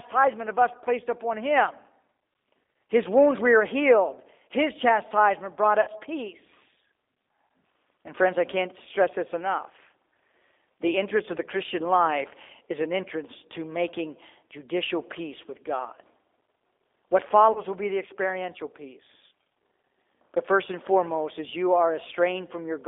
chastisement of us placed upon him. His wounds we are healed. His chastisement brought us peace. And friends, I can't stress this enough. The entrance of the Christian life is an entrance to making judicial peace with God. What follows will be the experiential peace. But first and foremost is you are estranged from your